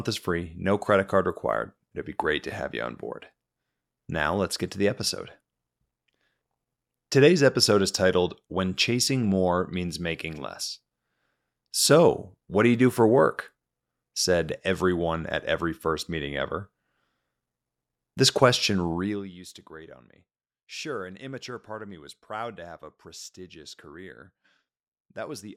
is free, no credit card required. It'd be great to have you on board. Now let's get to the episode. Today's episode is titled When Chasing More Means Making Less. So, what do you do for work? said everyone at every first meeting ever. This question really used to grate on me. Sure, an immature part of me was proud to have a prestigious career. That was the